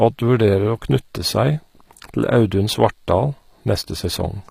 Odd vurderer å knytte seg til Audun Svartdal neste sesong.